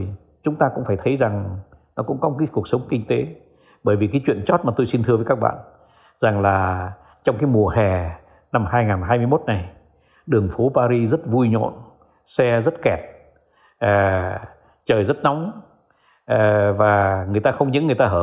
chúng ta cũng phải thấy rằng nó cũng có một cái cuộc sống kinh tế bởi vì cái chuyện chót mà tôi xin thưa với các bạn rằng là trong cái mùa hè năm 2021 này đường phố Paris rất vui nhộn xe rất kẹt à, trời rất nóng à, và người ta không những người ta hở